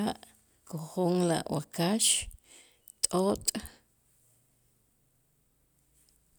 La' käja'an a' wakax, t'ot'